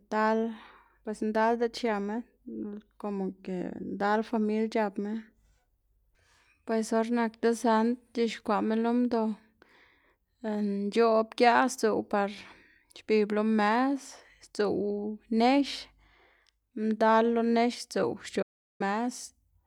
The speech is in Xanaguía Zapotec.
ndal pues ndal diꞌt xiama, komo ke ndal famil c̲h̲apma, pues or nak desand c̲h̲ixkwaꞌma lo mdo nc̲h̲oꞌb giaꞌ sdzuꞌw par xbib lo mes, sdzuꞌw nex ndal lo nex sdzuꞌw xc̲h̲oꞌb mes,